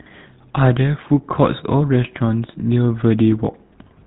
Are There Food Courts Or restaurants near Verde Walk